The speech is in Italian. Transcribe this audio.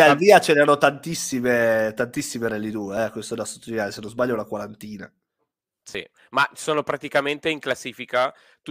al via ce n'erano tantissime, tantissime Rally 2, eh, questo da sottolineare, se non sbaglio una quarantina. Sì, ma sono praticamente in classifica